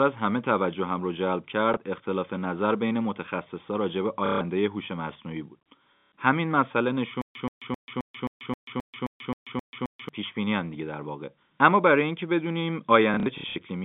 از همه توجه هم رو جلب کرد اختلاف نظر بین متخصصا راجع به آینده هوش مصنوعی بود همین مسئله نشون پیش بینی دیگه در واقع اما برای اینکه بدونیم آینده چه شکلی